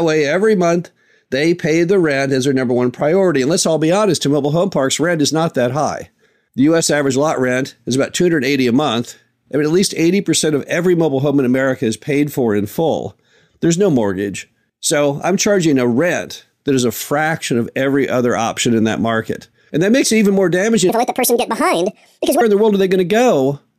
way every month they pay the rent as their number one priority. And let's all be honest, to mobile home parks, rent is not that high. The US average lot rent is about 280 a month. I mean, at least 80% of every mobile home in America is paid for in full. There's no mortgage. So I'm charging a rent that is a fraction of every other option in that market. And that makes it even more damaging if I let that person get behind because where in the world are they going to go